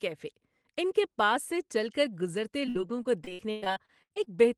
cafe ان کے پاس سے چل کر گزرتے لوگوں کو دیکھنے کا ایک